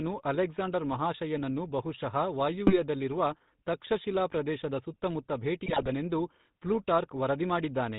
Alexander ಮಹಾಶಯನನ್ನು ಬಹುಶಃ ವಾಯವ್ಯದಲ್ಲಿರುವ ತಕ್ಷಶಿಲಾ ಪ್ರದೇಶದ ಸುತ್ತಮುತ್ತ ಭೇಟಿಯಾದನೆಂದು ಪ್ಲೂಟಾರ್ಕ್ ವರದಿ ಮಾಡಿದ್ದಾನೆ.